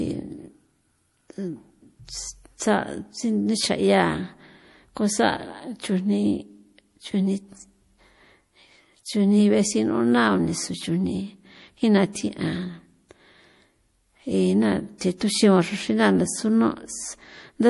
tsa' tsini cha'ya cosa' chujni chujni vecino na o nisu chujni jina thi'an ee na thithu xiun xroxrinaa nda suno' nda